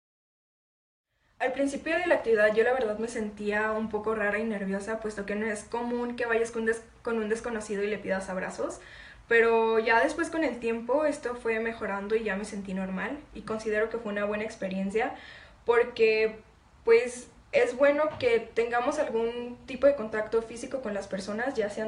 Al principio de la actividad yo la verdad me sentía un poco rara y nerviosa, puesto que no es común que vayas con, un desconocido y le pidas abrazos, pero ya después con el tiempo esto fue mejorando y ya me sentí normal y considero que fue una buena experiencia porque pues es bueno que tengamos algún tipo de contacto físico con las personas, ya sean